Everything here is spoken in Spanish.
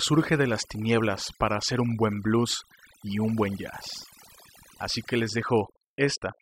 resurge de las tinieblas para hacer un buen blues y un buen jazz. Así que les dejo esta,